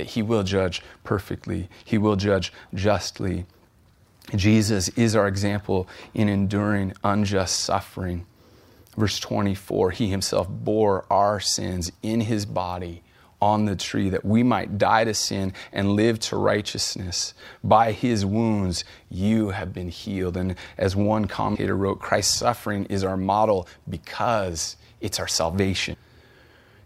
he will judge perfectly, he will judge justly. Jesus is our example in enduring unjust suffering. Verse 24, he himself bore our sins in his body on the tree that we might die to sin and live to righteousness. By his wounds, you have been healed. And as one commentator wrote, Christ's suffering is our model because it's our salvation.